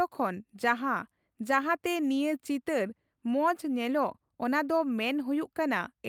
ᱡᱚᱛᱚᱠᱷᱚᱱ ᱡᱟᱦᱟᱸ ᱡᱟᱦᱟᱸᱛᱮ ᱱᱤᱭᱟᱹ ᱪᱤᱛᱟᱹᱨ ᱢᱚᱸᱡᱽ ᱧᱮᱞᱚᱜ ᱚᱱᱟᱫᱚ ᱢᱮᱱ ᱦᱩᱭᱩᱜ ᱠᱟᱱᱟ